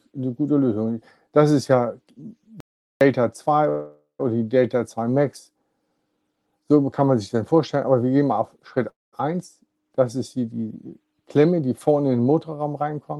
eine gute Lösung. Das ist ja, ja Delta 2 oder die Delta 2 Max. So kann man sich das vorstellen. Aber wir gehen mal auf Schritt 1. Das ist die, die Klemme, die vorne in den Motorraum reinkommt.